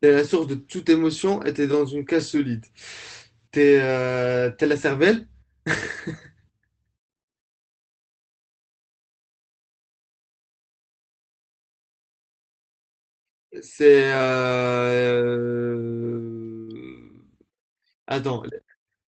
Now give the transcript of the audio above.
T'es la source de toute émotion et t'es dans une cage solide. T'es euh, t'es la cervelle. C'est euh... attends.